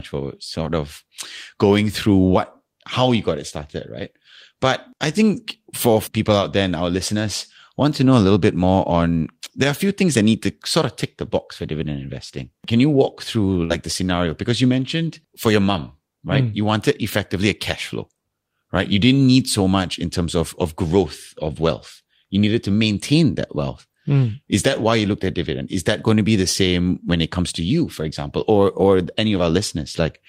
for sort of going through what how you got it started right but i think for people out there and our listeners want to know a little bit more on there are a few things that need to sort of tick the box for dividend investing can you walk through like the scenario because you mentioned for your mom right? Mm. You wanted effectively a cash flow, right? You mm. didn't need so much in terms of, of growth of wealth. You needed to maintain that wealth. Mm. Is that why you looked at dividend? Is that going to be the same when it comes to you, for example, or or any of our listeners? Like,